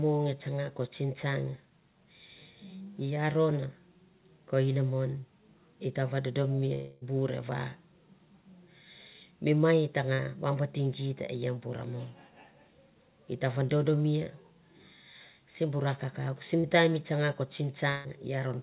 mo nge tanga ko singtsang i arona ko inamon i ta vadodomi bure a va mi mai na nga vbatia gita eia bure a mo, vadodomia sirou ra kakauk simi tam taim i tsana ko tsingtsang i aron